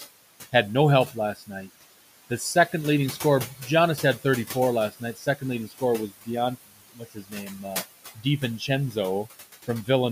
had no help last night. The second leading scorer, Giannis had 34 last night. Second leading scorer was Dion, what's his name, uh, DiVincenzo from Villanova